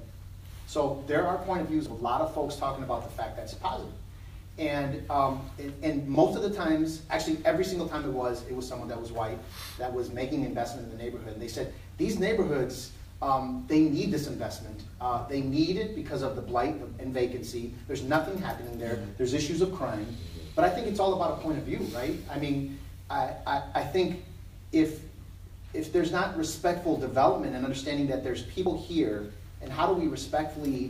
So there are point of views of a lot of folks talking about the fact that it's positive. And, um, and, and, most of the times, actually every single time it was, it was someone that was white that was making investment in the neighborhood. And they said, these neighborhoods, um, they need this investment. Uh, they need it because of the blight and vacancy. There's nothing happening there. Mm-hmm. There's issues of crime. But I think it's all about a point of view, right? I mean, I, I, think if if there's not respectful development and understanding that there's people here and how do we respectfully